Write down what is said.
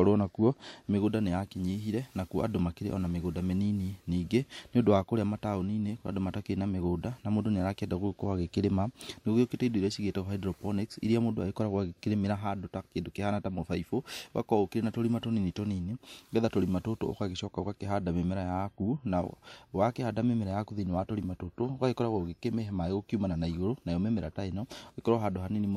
nakuo, mĩgũnda nĩyakĩnyihire nakuo andũ makĩrĩ na mĩgũnda mĩnini, ningĩ nĩ ũndũ wa kũrĩa mataũni-inĩ kũrĩ na andũ matarĩ na mĩgũnda na mũndũ nĩarakĩenda gũkorwo akĩrĩma, nĩgũgĩũkĩte indo irĩa cigĩtagwo hydroponics irĩa mũndũ agĩkoragwo agĩkĩrĩmĩra handũ ta kĩndũ kĩhana ta mũbaibũ, ũgakorwo ũkĩrĩ na tũrima tũnini tũnini, nĩgetha tũrima tũtũ ũgagĩcoka ũgakĩhanda mĩmera yaku na, wakĩhanda mĩmera yaku thĩiniĩ wa tũrima tũtũ ũgagĩkoragwo ũgĩkĩmĩhe maaĩ gũkiumana na igũrũ, nayo mĩmera ta ĩno ĩkorwo handũ hanini